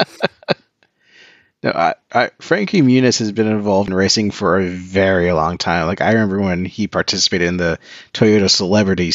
no, I, I, Frankie Muniz has been involved in racing for a very long time. Like I remember when he participated in the Toyota Celebrity